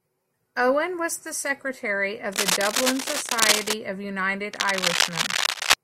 Owen was the secretary of the Dublin Society of United Irishmen.